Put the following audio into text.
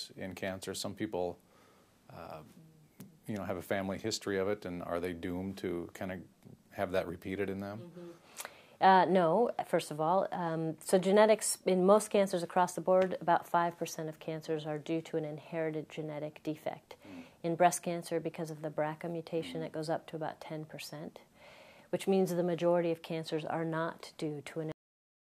in cancer? Some people, uh, you know, have a family history of it, and are they doomed to kind of have that repeated in them? Mm -hmm. Uh, no, first of all. Um, so, genetics in most cancers across the board, about 5% of cancers are due to an inherited genetic defect. Mm. In breast cancer, because of the BRCA mutation, mm-hmm. it goes up to about 10% which means the majority of cancers are not due to an